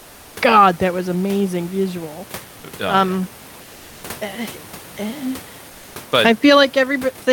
God, that was amazing visual. Uh, oh, um yeah. uh, eh. uh, but I feel like everything